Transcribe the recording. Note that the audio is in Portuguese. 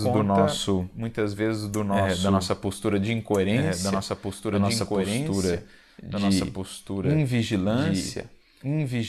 conta muitas vezes do nosso é, da nossa postura de incoerência, da nossa postura de